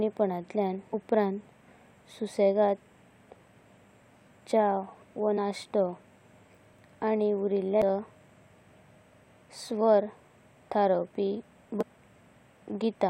विलासिपणांतल्याना। उपरांत सुशेगाड चा वा नाश्तो आनी उरिल्यां स्वर ठरवापी गीता।